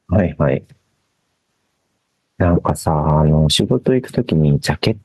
はいはい。なんかさ、あの、仕事行くときにジャケッ